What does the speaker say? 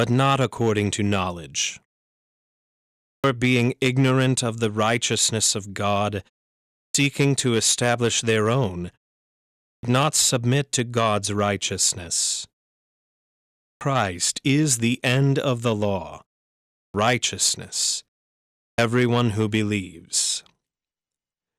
but not according to knowledge. For being ignorant of the righteousness of God seeking to establish their own, not submit to God's righteousness. Christ is the end of the law, righteousness, everyone who believes.